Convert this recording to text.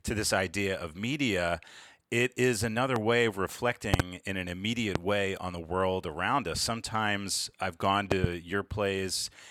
to this idea of media it is another way of reflecting in an immediate way on the world around us. Sometimes I've gone to your plays